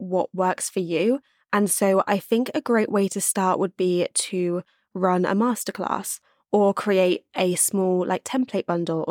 what works for you. And so I think a great way to start would be to run a masterclass or create a small like template bundle